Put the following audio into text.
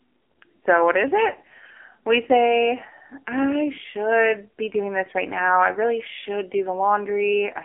So, what is it? We say, I should be doing this right now. I really should do the laundry. I